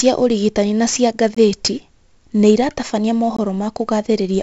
cia ũrigitani na cia ngathĩti nĩ iratabania mohoro ma kugathĩrĩria